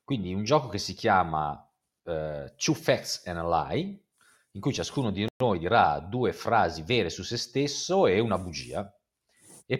Quindi un gioco che si chiama eh, Two Facts and a Lie, in cui ciascuno di noi dirà due frasi vere su se stesso e una bugia e